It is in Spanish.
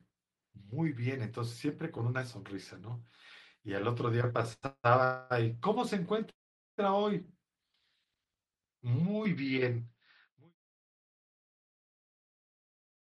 Muy bien, entonces siempre con una sonrisa, ¿no? Y al otro día pasaba y, ¿cómo se encuentra hoy? Muy bien, muy bien. Y no recuerdo qué era lo que pasaba.